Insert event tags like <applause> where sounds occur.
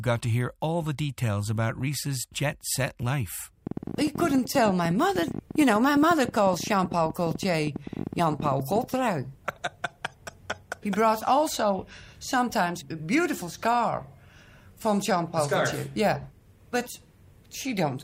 got to hear all the details about Ries's jet set life. He couldn't tell my mother. You know, my mother calls Jean Paul Gaultier Jean Paul Gottrui. <laughs> he brought also sometimes a beautiful scarf from Jean Paul Gaultier. Yeah. But she don't